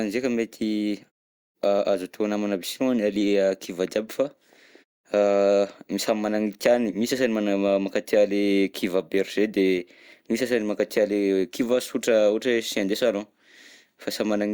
ananjy ndreka zao mety, azo atao namana aby si ny a-kivà jiaby fa, a samy manana ny tiany, misy sasany mana- mankatia le kivà berger de, misy sasany mankatia le kivà sotra ohatra chien de salon, fa samy managna